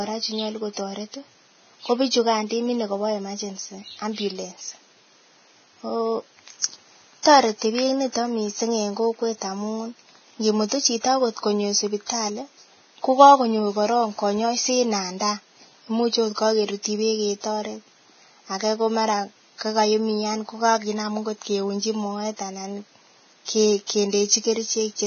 kora chenyolu kotoret ih ko bichukan timit nikobo emergency ambiulens ako toreti biik niton missing en kokwet amun ngimutu chito akot konyo sipitali kokakonyor korong konyoiset nan taa imuche ot kakerutyi beek ketoret age mara kokaumian kokakinam kiunji moet anan kindechi kerichek